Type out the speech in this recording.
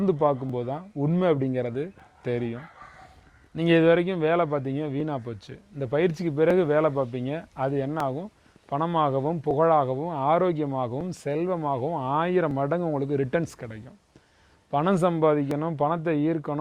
பார்க்கும்போது தான் உண்மை அப்படிங்கிறது தெரியும் நீங்கள் இது வரைக்கும் வேலை பார்த்தீங்க வீணாக போச்சு இந்த பயிற்சிக்கு பிறகு வேலை பார்ப்பீங்க அது என்ன ஆகும் பணமாகவும் புகழாகவும் ஆரோக்கியமாகவும் செல்வமாகவும் ஆயிரம் மடங்கு உங்களுக்கு ரிட்டர்ன்ஸ் கிடைக்கும் பணம் சம்பாதிக்கணும் பணத்தை ஈர்க்கணும்